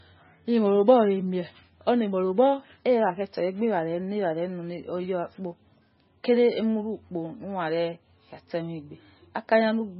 imo rogwo emie eya ghe segbe iyare lere iya reli oya kpo, kere emu rukpo uware yasetegbe, akakha lugbe